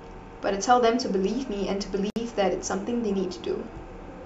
but I tell them to believe me and to believe that it's something they need to do